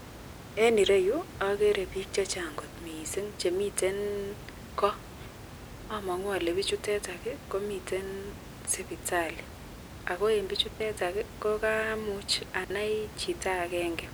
En ireyu agere bik Chechang kot mising Chemiten ko amangu Kole bichutetan komiten sibitali ako en bichutetan ko kamuch anai Chito agenge